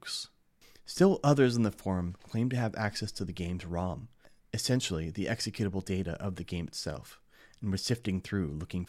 hoax. Still others in the forum claimed to have access to the game's ROM, essentially the executable data of the game itself, and were sifting through looking